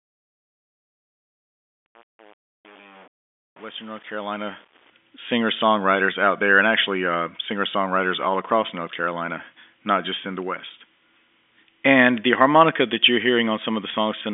series. They are doing great work getting Western North Carolina singer songwriters out there, and actually uh, singer songwriters all across North Carolina, not just in the West. And the harmonica that you're hearing on some of the songs